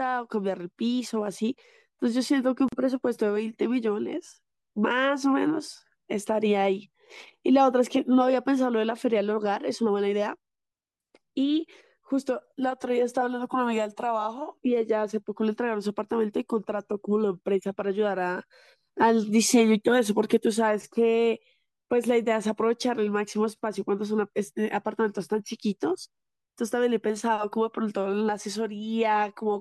o cambiar el piso o así. Entonces yo siento que un presupuesto de 20 millones, más o menos, estaría ahí. Y la otra es que no había pensado lo de la feria del hogar, es una buena idea. Y justo la otra día estaba hablando con una amiga del trabajo y ella hace poco le entregaron su apartamento y contrató como la empresa para ayudar a, al diseño y todo eso, porque tú sabes que pues la idea es aprovechar el máximo espacio cuando son ap- es- eh, apartamentos tan chiquitos. Entonces también he pensado como de pronto en la asesoría, como